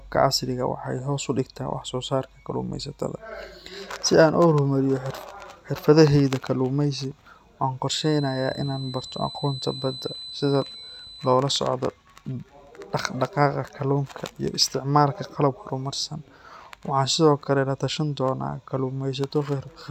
casriga ah waxay hoos u dhigtaa wax-soosaarka kalluumaysatada. Si aan u horumariyo xirfaddayda kalluumaysi, waxaan qorsheynayaa in aan barto aqoonta badda, sida loola socdo dhaqdhaqaaqa kalluunka, iyo isticmaalka qalab horumarsan. Waxaan sidoo kale la tashan doonaa kalluumaysato